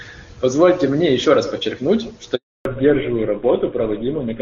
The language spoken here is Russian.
Позвольте мне еще раз подчеркнуть, что поддерживаю работу, проводимую на